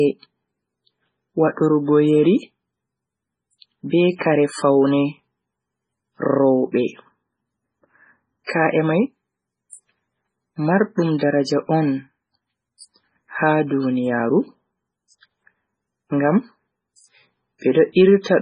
wadurgo yeri be kare faune roobe. Ka'e mai mardum daraja on ha duniyaaru ngam bedo irta